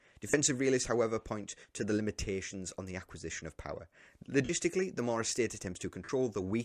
Defensive realists, however, point to the limitations on the acquisition of power. Logistically, the more a state attempts to control, the weaker